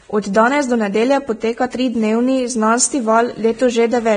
Od danes do nedelje poteka tridnevni Znanstival, letos že